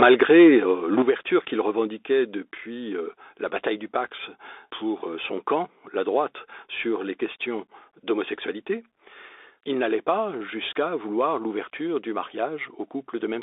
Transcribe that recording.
malgré euh, l'ouverture qu'il revendiquait depuis euh, la bataille du Pax pour son camp, la droite, sur les questions d'homosexualité, il n'allait pas jusqu'à vouloir l'ouverture du mariage aux couples de même